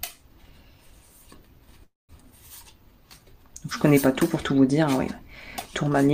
Je connais pas tout pour tout vous dire. Hein, tourmaline,